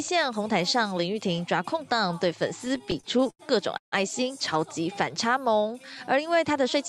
限，红台上林玉婷抓空档对粉丝比出各种爱心，超级反差萌。而因为他的帅气